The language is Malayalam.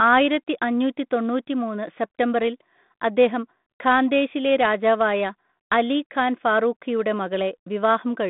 ആയിരത്തിഅഞ്ഞൂറ്റിതൊണ്ണൂറ്റിമൂന്ന് സെപ്തംബറിൽ അദ്ദേഹം ഖാന്ദേശിലെ രാജാവായ അലി ഖാൻ ഫാറൂഖിയുടെ മകളെ വിവാഹം